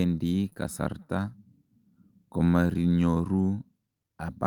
kasarta, komerinyoru